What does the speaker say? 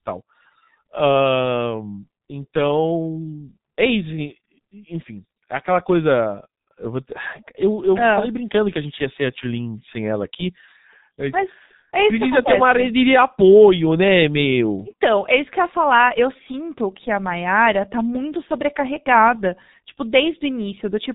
tal então, é isso. Enfim, aquela coisa. Eu, vou, eu, eu é. falei brincando que a gente ia ser a Tulin sem ela aqui. mas... mas é isso Precisa ter uma rede de apoio, né, meu? Então, é isso que eu ia falar. Eu sinto que a Mayara tá muito sobrecarregada. Tipo, desde o início, do